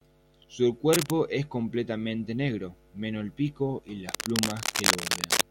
Su cuerpo es completamente negro, menos el pico y las plumas que lo bordean.